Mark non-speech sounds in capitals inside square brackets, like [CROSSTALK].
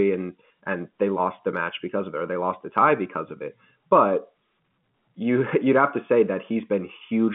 and and they lost the match because of it or they lost the tie because of it but you [LAUGHS] you'd have to say that he's been hugely